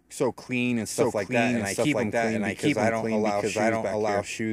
so clean and stuff like that, and I keep them clean because I don't allow shoes